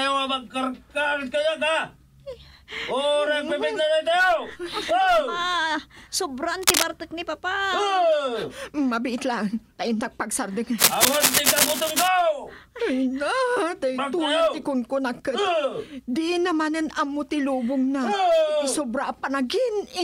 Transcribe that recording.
ah, magkarkar kayo ka! Oh, nagpipig na daw! Oh! Ah, sobrang tibartek ni Papa. Oh! Mabait lang. Taintak pagsarding. Awan ti kabutang ko! Ay na, tay tuwan ti kun ko nakit. Oh! Di namanan amo ti lubong na. Oh! Sobra panagin